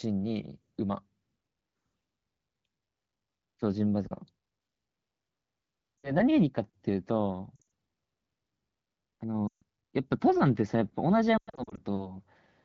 陣に馬。そう、陣馬山。何がいいかっていうと、あの、やっぱ登山ってさ、やっぱ同じ山登ると、